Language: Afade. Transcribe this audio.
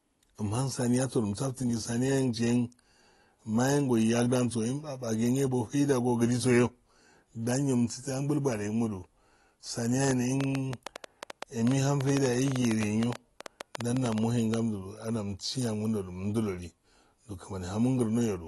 gi saniya ayo maingo gogidiso yo denyomsible angol gwalten gimodo saniyayen angol gwaltu engerenyo danda nethen gamdodu musiangorodo mdiloli kimani ahanmo girodo